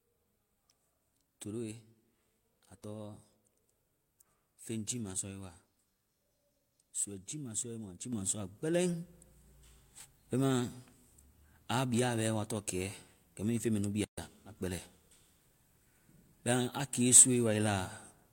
Toloe, a tɔŋ feŋ jiimasɔe wa. Suuɛ jiimasɔe mu. A jiimasɔa gbɛlɛŋ. Bɛma, a bia bɛ wa tɔŋ kɛɛ. Kɛmu ii fwŋ mɛ nu bia, a kpɛlɛ. Bɛma a ke soe wae la,